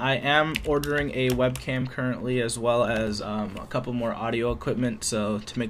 I am ordering a webcam currently as well as um, a couple more audio equipment so to make